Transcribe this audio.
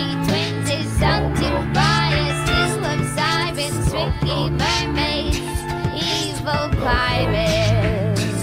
twins. It's sung to bias, two of sirens, tricky mermaids, evil pirates.